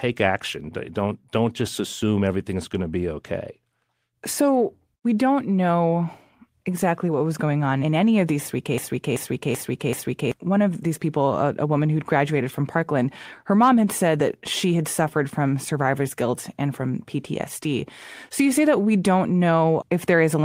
Take action. Don't don't just assume everything is going to be okay. So we don't know exactly what was going on in any of these three cases, one of these people, a, a, woman who'd graduated from Parkland, her mom had said that she had suffered from survivor's guilt and from PTSD. So you say that we don't know if there is a